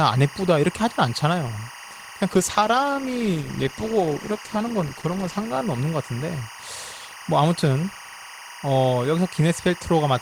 안 예쁘다 이렇게 하진 않잖아요. 그냥 그 사람이 예쁘고 이렇게 하는 건 그런 건 상관은 없는 것 같은데 뭐 아무튼 어, 여기서 기네스 펠트로가